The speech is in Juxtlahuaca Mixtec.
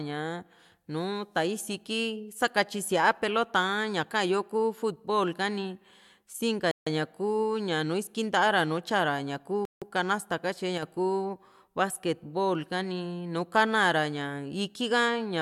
ña ta isiki sakatyi síaa pelota a ña ka´yo kuu futbol ha ni si inka ña kuu ña nu isiki nta´a ra nùù tyaa ra ña kuu kanasta katyee ña ku basquetbol ha´ni nu kanara ña iki ka